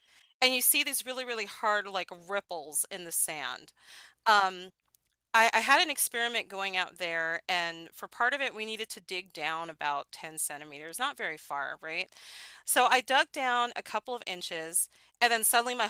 and you see these really, really hard like ripples in the sand. Um, I, I had an experiment going out there, and for part of it, we needed to dig down about 10 centimeters, not very far, right? So I dug down a couple of inches, and then suddenly my